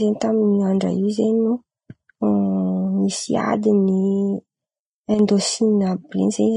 zen̈y taminy andra in̈y zen̈y ady lehibe taloha raha iny zen̈y nisy adiny Indo -Sine àby